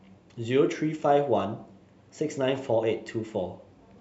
zero three five one six nine four eight two four